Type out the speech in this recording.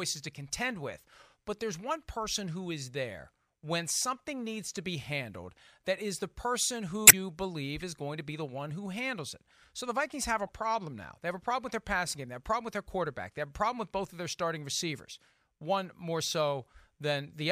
voices to contend with, but there's one person who is there when something needs to be handled that is the person who you believe is going to be the one who handles it. So the Vikings have a problem now. They have a problem with their passing game, they have a problem with their quarterback, they have a problem with both of their starting receivers, one more so than the